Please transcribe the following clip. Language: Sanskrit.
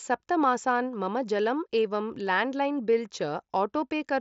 सप्त मासान् मम जलम् एवं ल्याण्ड् लैन् बिल् च आटो पे